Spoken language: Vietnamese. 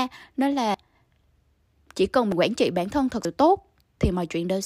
nên là chỉ cần mình quản trị bản thân thật sự tốt thì mọi chuyện đều